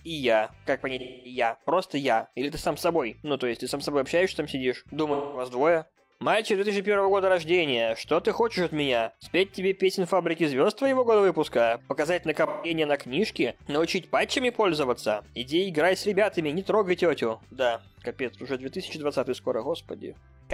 и я. Как понять я? Просто я. Или ты сам с собой? Ну, то есть ты сам с собой общаешься, там сидишь, думаешь, вас двое, Мальчик 2001 года рождения, что ты хочешь от меня? Спеть тебе песен фабрики звезд твоего года выпуска? Показать накопления на книжке? Научить патчами пользоваться? Иди играй с ребятами, не трогай тетю. Да, капец, уже 2020 скоро, господи.